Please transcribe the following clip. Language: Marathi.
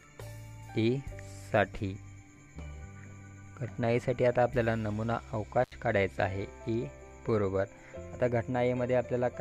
साठी घटना एसाठी आता आपल्याला नमुना अवकाश काढायचा आहे ए बरोबर आता घटना एमध्ये आपल्याला